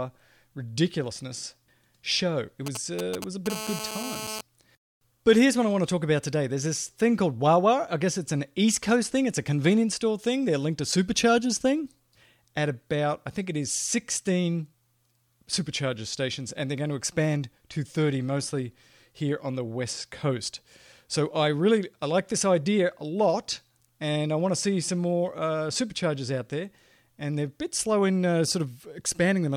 ridiculousness show. It was, uh, it was a bit of good times. But here's what I want to talk about today. There's this thing called Wawa. I guess it's an East Coast thing. It's a convenience store thing. They're linked to superchargers thing at about, I think it is 16 supercharger stations, and they're going to expand to 30 mostly here on the West Coast. So I really I like this idea a lot, and I want to see some more uh, superchargers out there. And they're a bit slow in uh, sort of expanding them in